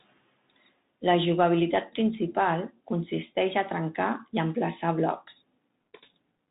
La jugabilitat principal consisteix a trencar i emplaçar blocs.